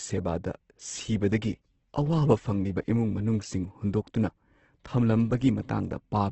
ꯁꯦꯕꯥꯗ ꯁꯤꯕꯗꯒꯤ ꯑꯋꯥꯕ ꯐꯪꯂꯤꯕ ꯏꯃꯨꯡ-ꯃꯅꯨꯡꯁꯤꯡ ꯍꯨꯟꯗꯣꯛꯇꯨꯅ ꯊꯝꯂꯝꯕꯒꯤ ꯃꯇꯥꯡꯗ ꯄꯥꯕꯗ